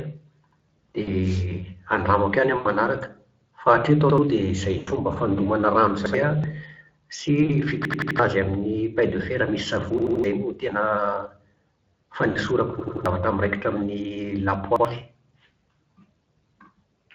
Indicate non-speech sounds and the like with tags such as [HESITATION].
an, dia [HESITATION] handramako ihany manaraka. Fa hatreto aloha dia izay fomba fandomana rano izany an [HESITATION] sy fikosehana azy amin'ny paille de fer misy savony, izany no tena [HESITATION] fanesorako ny zavatra miraikitra amin'ny [HESITATION] lapoaly